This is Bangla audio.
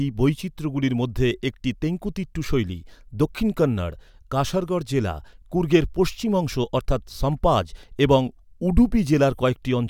বৈচিত্র্যগুলির মধ্যে একটি, তেঙ্কুতিট্টু শৈলী, দক্ষিণ কন্নড়, কাসারগড় জেলা, কুর্গের পশ্চিম অংশ অর্থাৎ সম্পাজ এবং উডুপি জেলার কয়েকটি